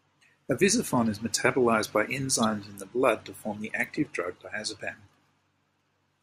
Avizafone is metabolised by enzymes in the blood to form the active drug diazepam.